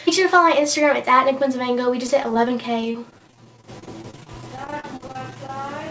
Make sure to follow my Instagram. It's at Nick We just hit 11K.